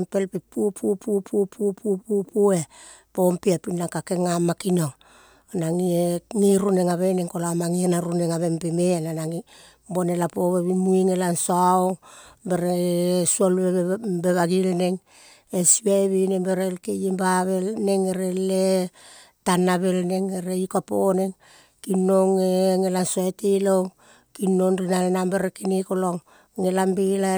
pel pe puo, puo, puo, puo, puo, puo, puo, puo, ah. Pom pe ah. Ping nang ka-genga ma keniong nange eh, geruoneng ave neng kolo mange na ruoneng ave be, me-a na-nang ge bonela pove bing muge gelang so-ong bere suolve be bagiel neng el sueve neng el keiem bavel neng ere el en. Tanavel neng ere iko po-neng kinong eh gelang go ite leong, kinon renal nang bere kene kolong gelang bela